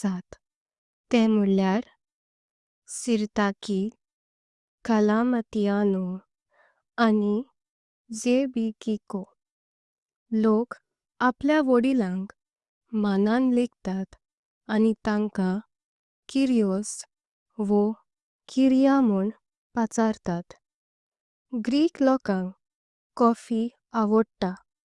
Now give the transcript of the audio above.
असत। ते म्होल्लेयर स्यृतकि कलामातीयानो आणी ज़ईबिकिको। लोक आपल्या व्होड्दीळांक मनाम लिकतात। आणी तांका किरीओस वा क्यीरिआ म्होन। पाचारतात ग्रीक लोकांक कॉफी आवडता।